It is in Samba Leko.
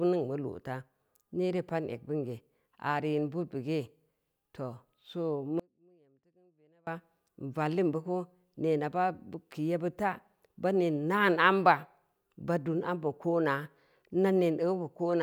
ningnmu lo taa, neere pad n eg beun ge, areu nyong buudbeu gee, too, so, mu n eg beun ge, areu nyong buudbeu gee, too so, mu nyem teu ku veneba n ballin b uku, neena ba pi yebbid ta, ba neen naan amba, ba dun ambe ko’na, na neen obu be ko’na,